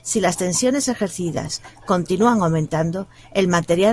Si las tensiones ejercidas continúan aumentando el material